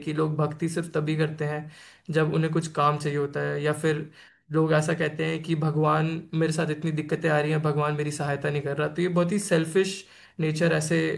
कि लोग भक्ति सिर्फ तभी करते हैं जब उन्हें कुछ काम चाहिए होता है या फिर लोग ऐसा कहते हैं कि भगवान मेरे साथ इतनी दिक्कतें आ रही हैं भगवान मेरी सहायता नहीं कर रहा तो ये बहुत ही सेल्फिश नेचर ऐसे